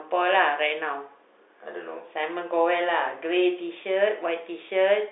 don't